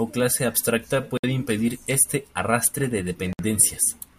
o clase abstracta puede impedir este "arrastre" de dependencias.